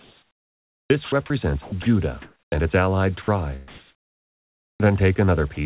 This represents Judah and its allied tribes. Then take another piece